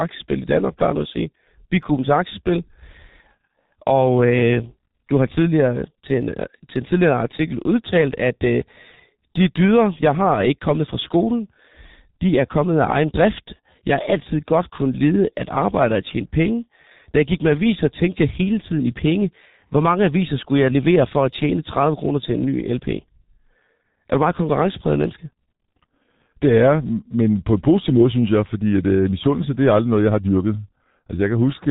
aktiespil i Danmark, plejer du at sige. Bikubens aktiespil. Og øh, du har tidligere til en, øh, til en tidligere artikel udtalt, at øh, de dyder, jeg har, er ikke kommet fra skolen. De er kommet af egen drift. Jeg har altid godt kunne lide at arbejde og tjene penge. Da jeg gik med aviser, tænkte jeg hele tiden i penge. Hvor mange aviser skulle jeg levere for at tjene 30 kroner til en ny LP? Er du meget konkurrencepræget menneske? Det er, men på en positiv måde, synes jeg, fordi at, øh, misundelse, det er aldrig noget, jeg har dyrket. Altså, jeg kan huske,